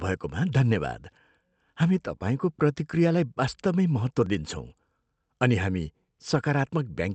ल्याउनुभएकोमा धन्यवाद। हामी तपाईँको प्रतिक्रियालाई वास्तवमै महत्त्व दिन्छौँ, अनि हामी सकारात्मक ब्याङ्किङ